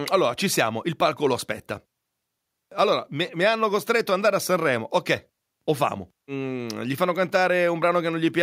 allora, ci siamo, il palco lo aspetta. Allora, mi, mi hanno costretto ad andare a Sanremo, ok, o famo. Mm, gli fanno cantare un brano che non gli